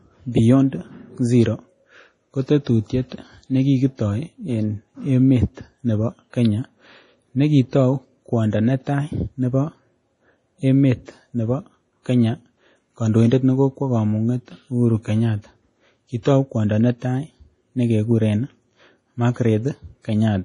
beyond zero ko tetutyet nekikitoi en emet nebo Kenya nekitou kwondo netai nebo emet nebo Kenya kandoindet nekokwo kamung'et Uhuru Kenyatta kotou kwondo netai nekekuren Margaret Kenyatta